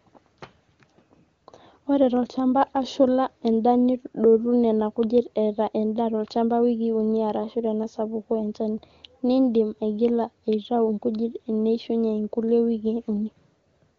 ore tolchamba oshula endaa nidotu nena kujit eeta endaa tolchamba wikii uni arashu tenaasapuk enchan niindim aigila aiitau nkujit eneishunye nkulie wikii uni